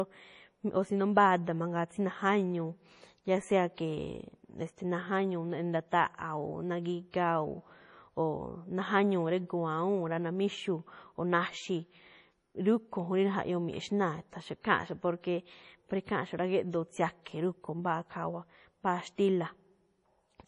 O si no, mbáa ada̱ mangaa tsí najáñuu, ya sea ge̱e̱, e̱ste̱e̱, najáñuu̱ naꞌne ndata̱ꞌa̱, o nagigaa̱ o najíñuu̱ rego̱o̱ awúu̱n rá, namíxuu̱ o naxii̱. Rúꞌkho̱ juun rí jaꞌyoo mi̱ꞌxnáaꞌ, i̱tha̱nxo̱ꞌ kháanꞌxo̱ꞌ, porque para ekháanꞌxo̱ꞌ rá géꞌdoo tsiakhe̱ rúꞌkho̱, mbáa khaa wa- mbáa xtíla̱,